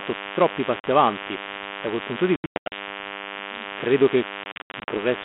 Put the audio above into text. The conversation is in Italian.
fatto troppi passi avanti da quel punto di vista credo che un progresso